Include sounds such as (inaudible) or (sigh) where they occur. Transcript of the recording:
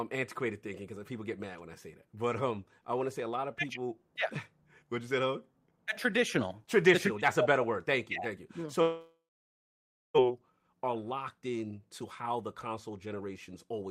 antiquated thinking because people get mad when I say that. But um, I want to say a lot of people. Yeah. (laughs) what you say, Hug? Traditional. Traditional. That's a better word. Thank you. Yeah. Thank you. Yeah. So people are locked in to how the console generations always